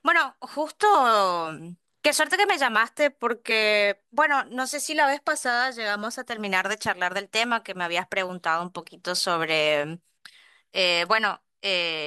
Bueno, justo, mm, qué suerte que me llamaste porque, bueno, no sé si la vez pasada llegamos a terminar de charlar del tema que me habías preguntado un poquito sobre, mm, eh, bueno, eh,